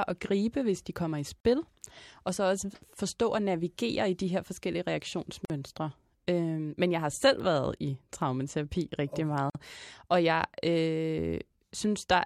at gribe, hvis de kommer i spil, og så også forstå at navigere i de her forskellige reaktionsmønstre. Øh, men jeg har selv været i traumaterapi rigtig meget, og jeg øh, synes, der